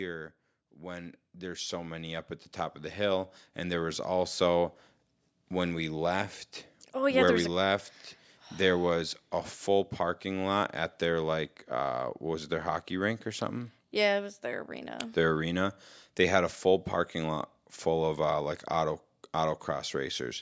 here when there's so many up at the top of the hill? And there was also when we left. Oh yeah, where we a- left there was a full parking lot at their like uh, was it their hockey rink or something yeah, it was their arena. Their arena. They had a full parking lot full of uh, like auto autocross racers.